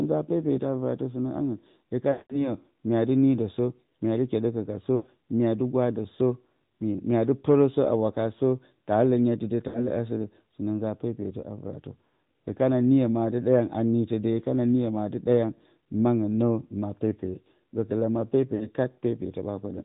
nza pepetɘ a vɨratɘ sɨnɘ hangɨn hye kana mya di nidɘlɘ sɘ mya dɨ keɗɘko kasɘ mya dɨ gwadɘ satuarn mya dɨ pɨrɘ sɘ a wakasɘ talɘ myati dɘ lɘ hasɘdɘ sɨ nɘ nza pepetɘ a vɨratɘ hye kana niyɘ ma dɨ ɗa hyan a nitɘ de hye kanɘ niyɘ ma dɨ ɗa yan mangɨn nɘ ma pepeye gɘkɘlɘ ma pepeye kat pepetɘ b0a keɗɘn.